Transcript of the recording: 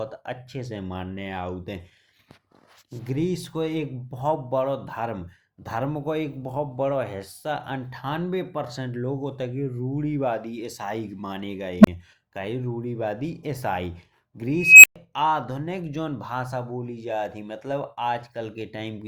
बहुत अच्छे से माने जाते हैं। ग्रीस को एक बहुत बड़ा धर्म। धर्म को एक बहुत बड़ा हिस्सा और अठानवे प्रतिशत लोग रूढ़िवादी ईसाई माने गए हैं। ग्रीस आधुनिक भाषा बोली जाती है मतलब आजकल के समय में